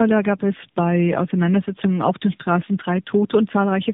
gab es bei Auseinandersetzungen auf den Straßen drei Tote und zahlreiche